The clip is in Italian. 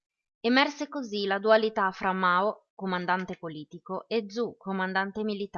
Emerse così la dualità fra Mao, comandante politico, e Zhu, comandante militare.